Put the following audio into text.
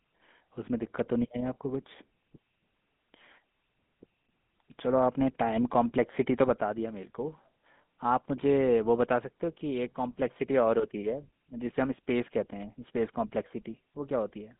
उसमें दिक्कत तो नहीं आई आपको कुछ चलो आपने टाइम कॉम्प्लेक्सिटी तो बता दिया मेरे को आप मुझे वो बता सकते हो कि एक कॉम्प्लेक्सिटी और होती है जिसे हम स्पेस कहते हैं स्पेस कॉम्प्लेक्सिटी वो क्या होती है